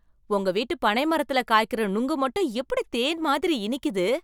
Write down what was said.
உங்க வீட்டு பனை மரத்துல காய்க்கற நொங்கு மட்டும் எப்படி தேன் மாதிரி இனிக்குது!